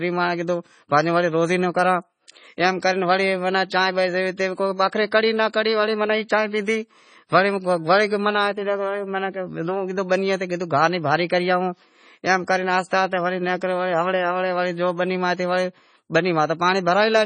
گریب مانڑو کیدہو وڑے روزی ناں کراں ایویں کرے کو چاینہیں بانہیں کو کڑہی ناں کڑہی وڑے ماناں چاینہیں پیدہی وڑے کیدہو بنیئے زائوں گاہ ری بھاری کرے آئوں ایم کرے آہستے آہستے وڑے نیکریو ہوڑے ہوڑے وڑے گیو بنی ماہ وڑے بنی ماتھے پانڑی بھرائے لاشو